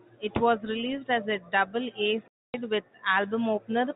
It was released as a double A-side with album opener